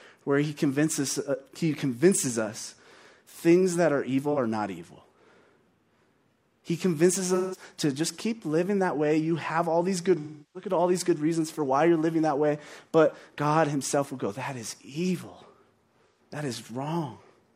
where he convinces, uh, he convinces us things that are evil are not evil. He convinces to just keep living that way. You have all these good at all these good reasons for why you're living that way. But God Himself will go, That is evil. That is wrong.